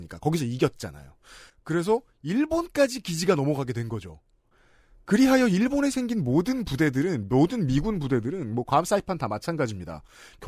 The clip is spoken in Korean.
거기서 이겼잖아요. 그래서 일본까지 기지가 넘어가게 된 거죠. 그리하여 일본에 생긴 모든 부대들은 모든 미군 부대들은 뭐괌 사이판 다 마찬가지입니다.